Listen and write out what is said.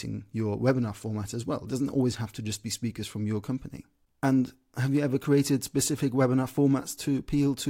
your webinar format as well. It doesn't always have to just be speakers from your company. And have you ever created specific webinar formats to appeal to